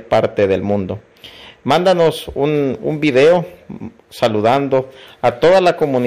parte del mundo. Mándanos un, video saludando a toda la comunidad